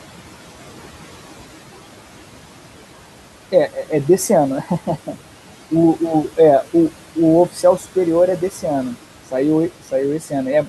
É, é, é desse ano. O, o, é, o, o oficial superior é desse ano. Saiu, saiu esse ano. É,